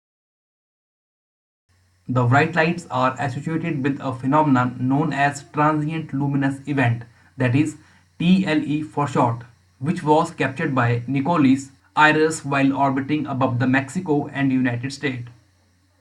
The bright lights are associated with a phenomenon known as transient luminous event, that is TLE for short, which was captured by Nichole Ayers while orbiting above the Mexico and United States.